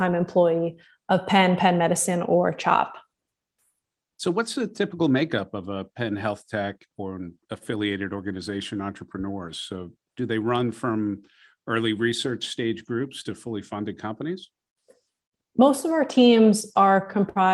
time employee of Penn, Penn Medicine, or CHOP. So, what's the typical makeup of a Penn Health Tech or an affiliated organization entrepreneurs? So, do they run from early research stage groups to fully funded companies? Most of our teams are comprised